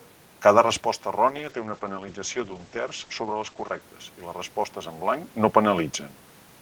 Cada resposta errònia té una penalització d'un terç sobre les correctes i les respostes en blanc no penalitzen.